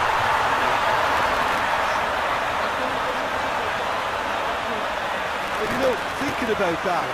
Well, you know, thinking about that,